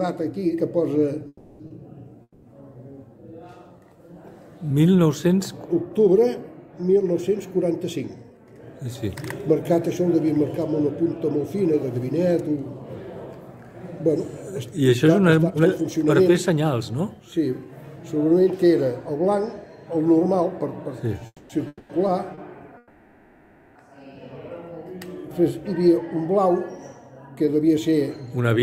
data aquí que posa... 1900... Octubre 1945. Sí. Marcat això ho devia marcar amb una punta molt fina de gabinet, o Bueno, I això està, és una, està, una, està per fer senyals, no? Sí, segurament que era el blanc, el normal, per, per sí. circular. Després hi havia un blau, que devia ser... Un